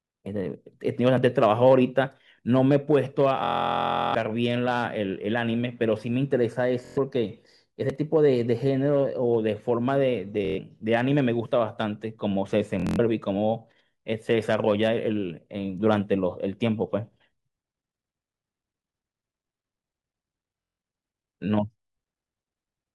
este, He tenido bastante trabajo ahorita. No me he puesto a, buscar bien la, el, el anime, pero sí me interesa ese porque ese tipo de, de género o de forma de, de- de anime me gusta bastante, cómo se desenvuelve y cómo eh, se desarrolla el, en- durante los, el tiempo, pues. No,